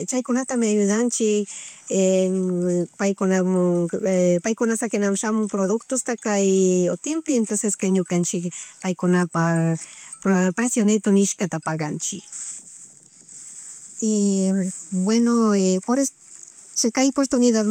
chaykunatami ayudanchik, paykunamun paykuna shaniknamun shamun prouductostaka kay hotelpi entonceska ñukanchik paykunapak precio netota nishkata paganchik. Y bueno por esto, kay oportunidad